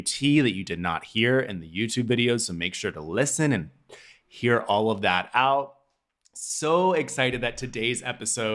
tea that you did not hear in the YouTube videos, so make sure to listen and hear all of that out. So excited that today's episode